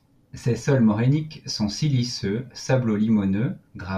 Ses sols morainiques sont siliceux, sablo-limoneux,